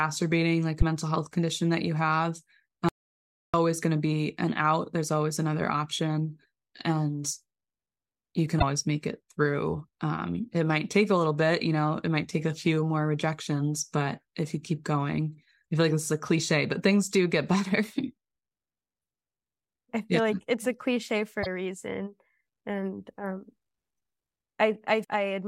exacerbating like a mental health condition that you have always going to be an out there's always another option and you can always make it through. Um, it might take a little bit, you know, it might take a few more rejections, but if you keep going, I feel like this is a cliche, but things do get better. I feel yeah. like it's a cliche for a reason, and um, I, I I